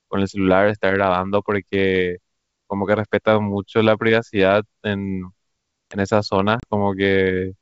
con el celular, estar grabando, porque como que respetan mucho la privacidad en, en esas zonas, como que